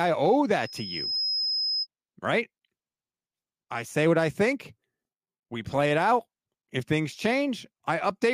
I owe that to you, right? I say what I think. We play it out. If things change, I update